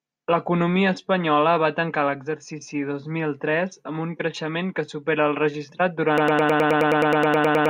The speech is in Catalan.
L'economia espanyola va tancar l'exercici dos mil tres amb un creixement que supera el registrat durant